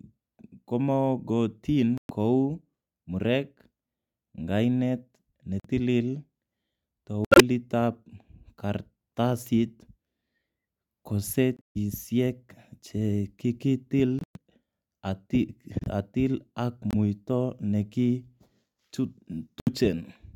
komogotin kou; murek, ngainet netilil, towelitab kartasit, kosetisiek che kikitil a til ak muito nekituchen.